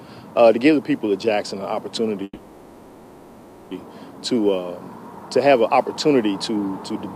uh, to give the people of Jackson an opportunity to uh, to have an opportunity to to